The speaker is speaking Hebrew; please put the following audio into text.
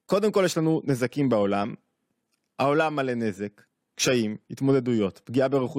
קודם כל יש לנו נזקים בעולם, העולם מלא נזק, קשיים, התמודדויות, פגיעה ברכוש